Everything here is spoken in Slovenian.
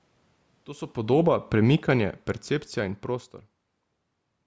To so podoba, premikanje, percepcija in prostor.